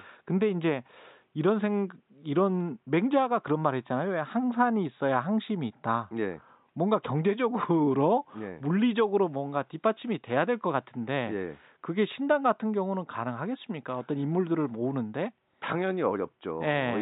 근데 이제 이런 생 이런 맹자가 그런 말 했잖아요. 왜 항산이 있어야 항심이 있다. 네. 뭔가 경제적으로 네. 물리적으로 뭔가 뒷받침이 돼야 될 것 같은데 네. 그게 신당 같은 경우는 가능하겠습니까? 어떤 인물들을 모으는데 당연히 어렵죠. 네.